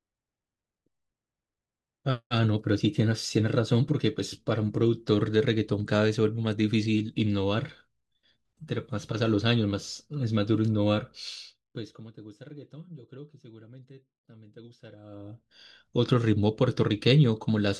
Ah, ah, no, pero sí tienes, tienes razón porque pues para un productor de reggaetón cada vez se vuelve más difícil innovar. Entre más pasan los años, más es más duro innovar. Pues como te gusta el reggaetón, yo creo que seguramente también te gustará otro ritmo puertorriqueño como la